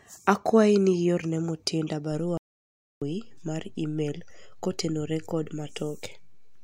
akwayi ni iorne Mutinda barua mbui mar email kotenore kod matoke